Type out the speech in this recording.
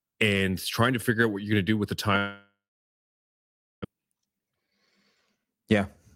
and trying to figure out what you're going to do with the time Yeah,